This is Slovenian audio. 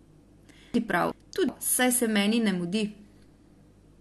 Tudi prav, saj se meni ne mudi.